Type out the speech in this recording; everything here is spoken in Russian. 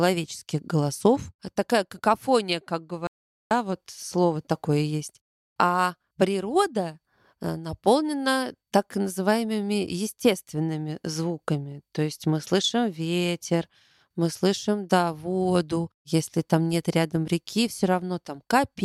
человеческих голосов. Такая какофония, как говорят, да, вот слово такое есть. А природа э, наполнена так называемыми естественными звуками. То есть мы слышим ветер, мы слышим, да, воду. Если там нет рядом реки, все равно там